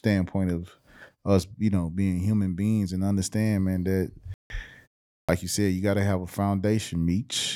standpoint of us, you know, being human beings and understand, man, that like you said, you gotta have a foundation, Meech.